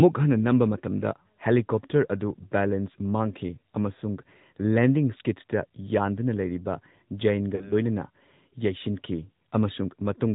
ꯑꯃꯨꯛ, ꯍꯟꯅ ꯅꯝꯕ ꯃꯇꯝꯗ ꯍꯦꯂꯤꯀꯣꯞꯇꯔ ꯑꯗꯨ ꯕꯦꯂꯦꯟꯁ ꯃꯥꯡꯈꯤ ꯑꯃꯁꯨꯡ ꯂꯦꯟꯗꯤꯡ ꯁ꯭ꯀꯤꯗ꯭ꯁꯇ ꯌꯥꯟꯗꯨꯅ ꯂꯩꯔꯤꯕ ꯖꯌꯟꯒ ꯂꯣꯢꯅꯅ ꯌꯩꯁꯤꯟꯈꯤ, ꯑꯃꯁꯨꯡ ꯃꯇꯨꯡꯗ